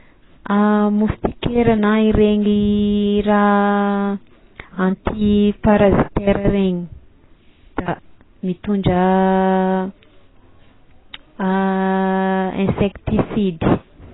moustiquaire na ireny raha antiparasitaire iregny da mitondra insektisidy.